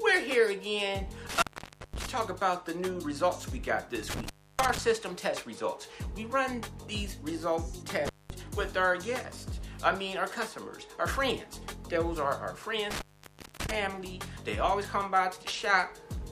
we're here again talk about the new results we got this system test results. We run these result tests with our guests. I mean, our customers, our friends. Those are our friends, family. They always come by to the shop